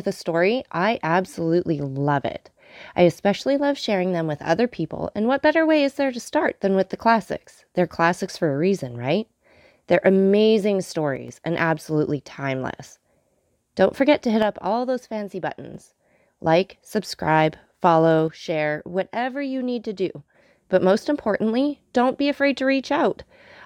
with a story. I absolutely love it. I especially love sharing them with other people, and what better way is there to start than with the classics? They're classics for a reason, right? They're amazing stories and absolutely timeless. Don't forget to hit up all those fancy buttons like, subscribe, follow, share, whatever you need to do. But most importantly, don't be afraid to reach out.